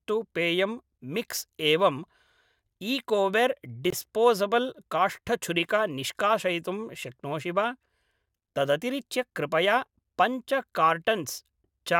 पेयम् मिक्स् एवं Ecoware disposable काष्ठछुरिका निष्कासयितुं शक्नोषि वा, तदतिरिच्य कृपया पञ्च कार्टन्स्